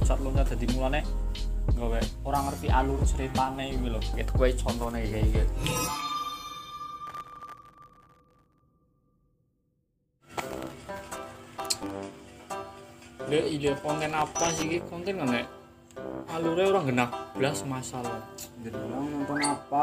loncat jadi mulane gawe orang ngerti alur ceritane gitu loh itu gue contohnya kayak gitu Lek ide iya, konten apa sih konten kan nek alurnya orang genap belas masalah Gendong nonton apa?